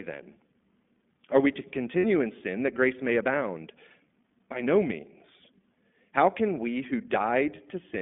then? Are we to continue in sin that grace may abound? By no means. How can we who died to sin